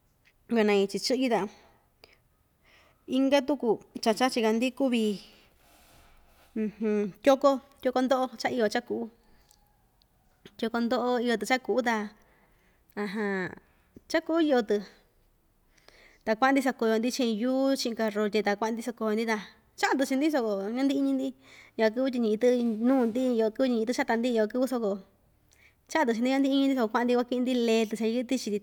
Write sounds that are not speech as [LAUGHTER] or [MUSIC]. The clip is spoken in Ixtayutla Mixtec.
yukuan nañi‑chi chɨꞌyɨ ta inka tuku cha chachi‑ta‑ndi kuvi [HESITATION] tyóko tyóko ndoꞌo cha iyo chaꞌa kuꞌu tyóko ndoꞌo iyo‑tɨ chaꞌa kuꞌu ta [HESITATION] chaꞌ kuꞌu iyo‑tɨ ta kuaꞌan‑ndi sako‑yo‑ndi chiꞌin yuu chiꞌin karrotye ta kuaꞌa‑ndi sakoyo‑ndi ta chaꞌa‑tɨ chii‑ndi soko ña ndiꞌiñi‑ndi [UNINTELLIGIBLE] ñiꞌi‑tɨ ii nuu‑ndi iyo kɨvɨ tyi ñiꞌi‑tɨ chata‑ndi iyo kɨvɨ soko chaꞌa‑tɨ chii‑ndi ña ndiꞌiñindi soko kuaꞌan‑ndi kuakiꞌi‑ndi lee‑tɨ cha cha yɨꞌɨ tichi